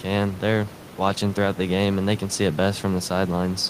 can. They're watching throughout the game, and they can see it best from the sidelines.